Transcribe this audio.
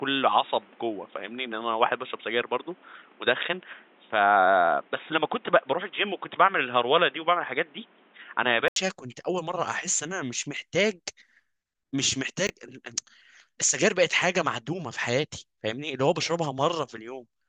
كل عصب جوه فاهمني ان انا واحد بشرب سجاير برضو مدخن ف بس لما كنت ب- بروح الجيم وكنت بعمل الهروله دي وبعمل الحاجات دي انا يا باشا كنت اول مره احس ان انا مش محتاج مش محتاج السجاير بقت حاجه معدومه في حياتي فاهمني اللي هو بشربها مره في اليوم